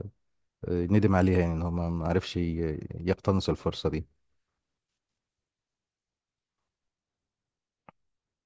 آه، ندم عليها يعني ان هو ما ما عرفش ي- يقتنص الفرصة دي